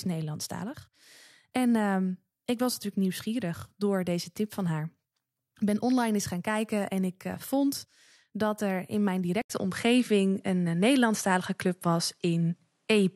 Nederlandstalig. En ehm, ik was natuurlijk nieuwsgierig door deze tip van haar. Ik ben online eens gaan kijken en ik eh, vond dat er in mijn directe omgeving een eh, Nederlandstalige club was in Epe,